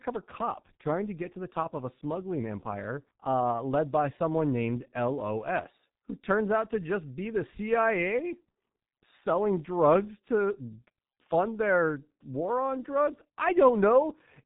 cop trying to get to the top of a smuggling empire uh, led by someone named LOS, who turns out to just be the CIA selling drugs to fund their war on drugs. I don't know.